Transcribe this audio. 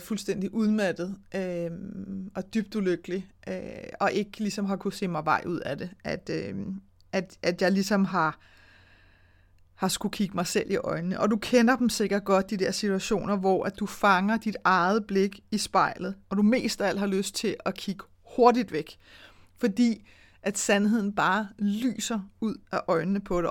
fuldstændig udmattet øh, og dybt ulykkelig, øh, og ikke ligesom har kunne se mig vej ud af det. At, øh, at, at jeg ligesom har har skulle kigge mig selv i øjnene. Og du kender dem sikkert godt, de der situationer, hvor at du fanger dit eget blik i spejlet, og du mest af alt har lyst til at kigge hurtigt væk. Fordi at sandheden bare lyser ud af øjnene på dig,